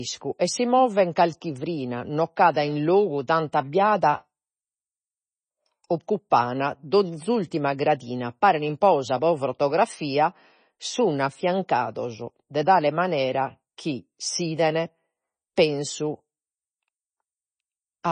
friscu, e si movet carchi frina no ch’at in logu tanta occupan donz'ultima gradina, paren in posa pro fotografia sun affiancados de tale manera, chi s'iden pensu a